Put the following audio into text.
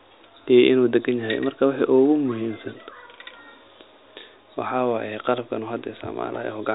iyo inu deegan yahay marka wixi ogu muhim San waxawaye qalabkan uu hada isticmaalayo oo